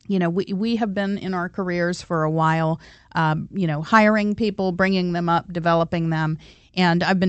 you know, we, we have been in our careers for a while, um, you know, hiring people, bringing them up, developing them. And I've been